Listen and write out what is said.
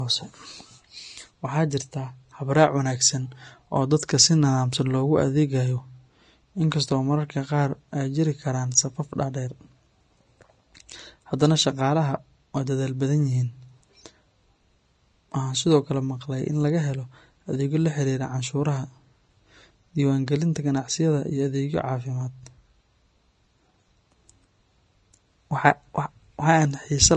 hoose. Waxaa jirta hab-raac wanaagsan oo dadka si nidaamsan loogu adeegayo, inkastoo mararka qaar ay jiri karaan safaf dhaadheer, haddana shaqaalaha waa dadaal badan yihiin. Waxaan sidoo kale maqalay in laga helo adeegyo la xiriira canshuuraha, diiwaangelinta ganacsiyada, iyo adeegyo caafimaad. Waxa aan xiisayn